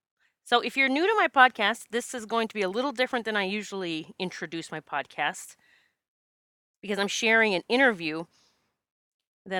So, if you're new to my podcast, this is going to be a little different than I usually introduce my podcast because I'm sharing an interview that